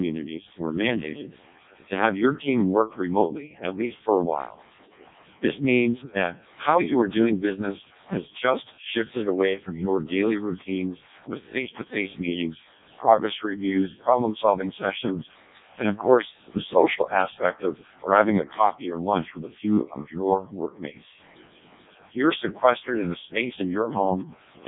communities were mandated, to have your team work remotely at least for a while. This means that how you are doing business has just shifted away from your daily routines with face to face meetings, progress reviews, problem solving sessions, and of course, the social aspect of grabbing a coffee or lunch with a few of your workmates. You're sequestered in a space in your home